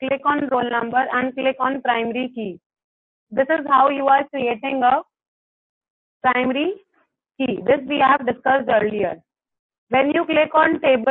click on roll number and click on primary key. This is how you are creating a primary key. This we have discussed earlier. When you click on table,